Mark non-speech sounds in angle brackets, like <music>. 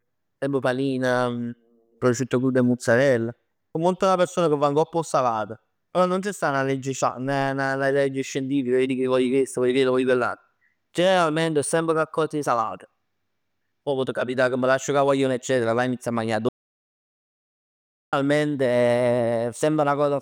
Per esempio 'o panin prosciutto crudo e muzzarell. So molto 'na persona che và ngopp 'o salat. Però nun c'sta 'na legge, <hesitation> 'na legge scientifica 'ca ij dic vogl chest, vogl chell, o vogl chellat. Generalment è semp coccos 'e salat. Pò pot' capità ca m' lascio cu 'a guagliona eccetera e là inizio 'a mangià dolce generalmente è semp 'na cos